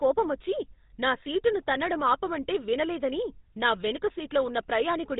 కోపమొచ్చి, నా సీటును తన్నడం ఆపమంటే వినలేదని నా వెనుక సీట్లో ఉన్న ప్రయాణికుడి